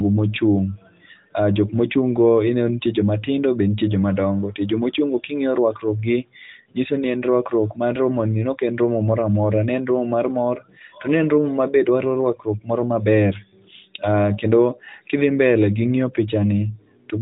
mochung', ah jok mochung' go ineno ni ntie joma tindo be ntie joma dongo. To e jomochung' go king'iyo rwakruokgi, nyiso ni en rwakruok mar romo ni. Nok en romo moramora, ne en romo mar mor. Ne en romo ma be ne dwaro rwakruok moro maber. Ah kendo kidhi mbele gi ng'iyo picha ni, to